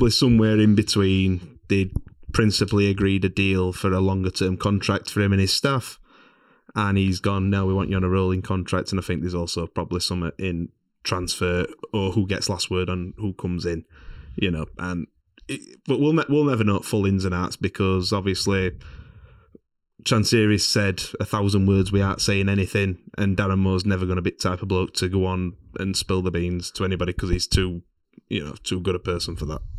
somewhere in between. They principally agreed a deal for a longer term contract for him and his staff, and he's gone. No, we want you on a rolling contract. And I think there's also probably some in transfer or who gets last word on who comes in, you know, and but we'll ne- we'll never know full ins and outs because obviously Chansiri's said a thousand words without saying anything, and Darren Moore's never going to be the type of bloke to go on and spill the beans to anybody because he's too, you know, too good a person for that.